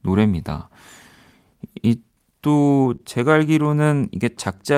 노래입니다. 이, 또, 제가 알기로는 이게 작자